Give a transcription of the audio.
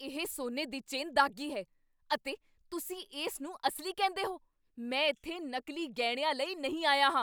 ਇਹ ਸੋਨੇ ਦੀ ਚੇਨ ਦਾਗ਼ੀ ਹੈ ਅਤੇ ਤੁਸੀਂ ਇਸ ਨੂੰ ਅਸਲੀ ਕਹਿੰਦੇ ਹੋ? ਮੈਂ ਇੱਥੇ ਨਕਲੀ ਗਹਿਣਿਆਂ ਲਈ ਨਹੀਂ ਆਇਆ ਹਾਂ!